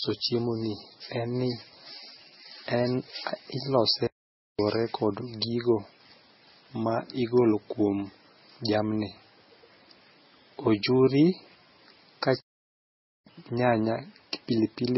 chiemo ni ni en ilose kaluwore kod gigo ma igolo kuom jamni. Ojuri kaachiel nyanya, pilipili